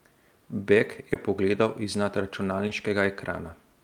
Beg je pogledal iznad računalniškega ekrana.